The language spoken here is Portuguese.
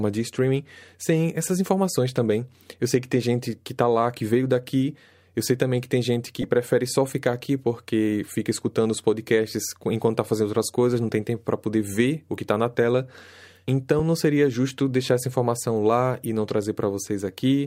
de streaming, sem essas informações também. Eu sei que tem gente que tá lá, que veio daqui, eu sei também que tem gente que prefere só ficar aqui porque fica escutando os podcasts enquanto está fazendo outras coisas, não tem tempo para poder ver o que está na tela. Então não seria justo deixar essa informação lá e não trazer para vocês aqui,